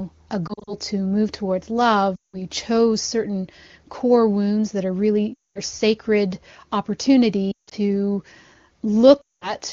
a goal to move towards love, we chose certain core wounds that are really sacred opportunity to look at